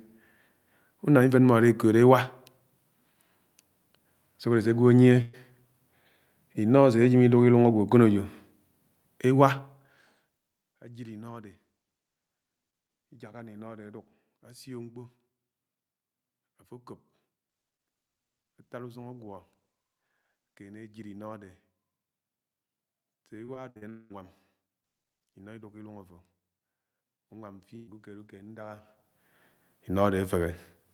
Ùnàm ifán mmòdé èkoódé ewa. ásúk adé sé égwó ényie inọ aseajem idúk ilung ágwo àkonéjó. ewa ajile inọ adé ijáká né inọ adé aduk, asió mkpó afo àkòp àtaád ùsung àguó akéné ajile ínọ adé. ewa ade àlánwám inọ idùkó ilung àfó únwàm fién ké ukéed ukéed ñdãhã inõ adé àféhé.